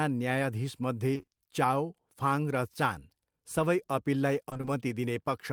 न्यायाधीशमध्ये, Chao, Fang र Chan सबै अपिललाई अनुमति दिने पक्षमा